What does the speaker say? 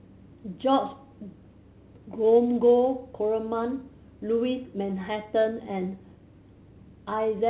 George Dromgold Coleman Louis Mountbatten and